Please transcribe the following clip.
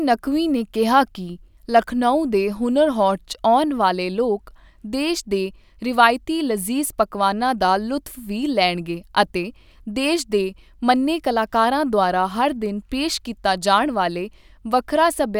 ਨਕਵੀ ਨੇ ਕਿਹਾ ਕਿ ਲਖਨਊ ਦੇ ਹੁਨਰ ਹਾਟ 'ਚ ਆਉਣ ਵਾਲੇ ਲੋਕ ਦੇਸ਼ ਦੇ ਰਵਾਇਤੀ ਲਜੀਜ਼ ਪਕਵਾਨਾਂ ਦਾ ਲੁਤਫ਼ ਵੀ ਲੈਣਗੇ ਅਤੇ ਦੇਸ਼ ਦੇ ਮੰਨੇ ਕਲਾਕਾਰਾਂ ਦੁਆਰਾ ਹਰ ਦਿਨ ਪੇਸ਼ ਕੀਤਾ ਜਾਣ ਵਾਲੇ ਵੱਖਰਾ